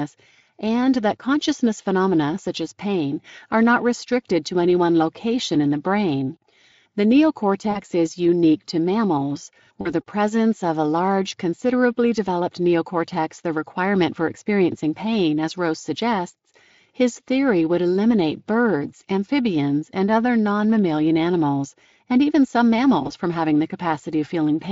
and that consciousness phenomena, such as pain, are not restricted to any one location in the brain. The neocortex is unique to mammals, where the presence of a large, considerably developed neocortex, the requirement for experiencing pain, as Rose suggests, his theory would eliminate birds, amphibians, and other non mammalian animals, and even some mammals from having the capacity of feeling